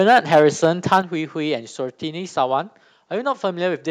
Bernard Harrison Tan Hwee Hwee and Surtini Sarwan are you not familiar with these